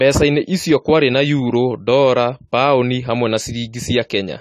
Mbecaini icio kwari na yuro, ndora paũni hamwe na ciringi cia Kenya